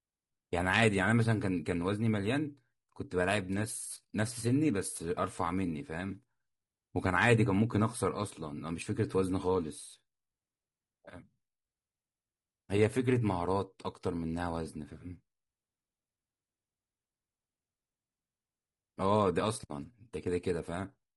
يعني عادي يعني انا مثلا كان كان وزني مليان كنت بلاعب ناس نفس سني بس ارفع مني فاهم وكان عادي كان ممكن اخسر اصلا أو مش فكره وزن خالص فاهم؟ هي فكره مهارات اكتر منها وزن فاهم اه ده اصلا انت كده كده فاهم